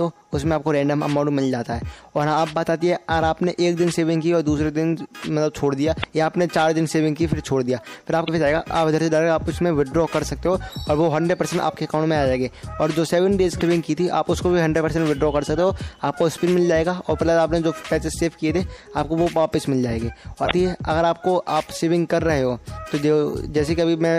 हो उसमें आपको रैंडम अमाउंट मिल जाता है और हाँ आप बताती है और आपने एक दिन सेविंग की और दूसरे दिन मतलब छोड़ दिया या आपने चार दिन सेविंग की फिर छोड़ दिया फिर आपका इंटरव्यू आएगा आप इधर से आप उसमें विदड्रॉ कर सकते हो और वो हंड्रेड परसेंट आपके अकाउंट में आ जाएगी और जो सेवन डेज सेविंग की थी आप उसको भी हंड्रेड परसेंट कर सकते हो आपको स्पिन मिल जाएगा और प्लस आपने जो पैसे सेव किए थे आपको वो वापस मिल जाएंगे और आती है अगर आपको आप सेविंग कर रहे हो तो जो जैसे कि अभी मैं